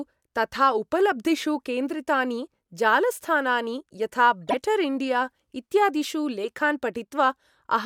तथा उपलब्धिषु केन्द्रितानि जालस्थानानि यथा बेटर् इण्डिया इत्यादिषु लेखान् पठित्वा